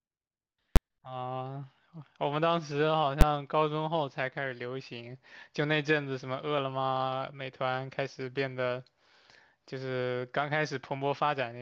吗啊，我们当时好像高中后才开始流行，就那阵子什么饿了么、美团开始变得就是刚开始蓬勃发展那